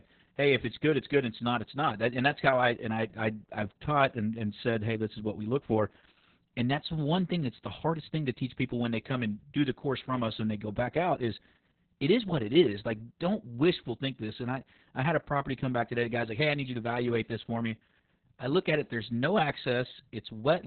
hey, if it's good, it's good. it's not, it's not. That, and that's how I and I, I I've taught and, and said, hey, this is what we look for. And that's one thing that's the hardest thing to teach people when they come and do the course from us and they go back out is it is what it is. Like, don't wishful think this. And I, I had a property come back today. The guy's like, hey, I need you to evaluate this for me. I look at it, there's no access, it's wetland.